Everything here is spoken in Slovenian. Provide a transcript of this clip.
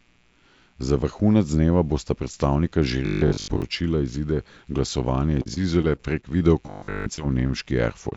Za vrhunec dneva bosta predstavnika žirije sporočila izide glasovanja iz Izole prek videokonference v nemški Erfurt.